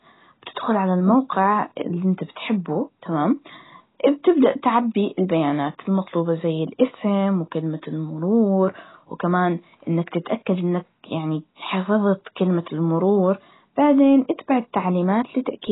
بتدخل على الموقع اللي انت بتحبه, تمام؟ إ- بتبدأ تعبي البيانات المطلوبة, زي الاسم, وكملة المرور, وكمان إنك تتأكد انك يعني حفظت كلمة المرور, بعدين اتبع التعليمات لتأكيد